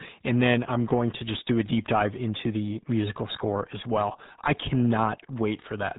and then I'm going to just do a deep dive into the musical score as well. I cannot wait for that.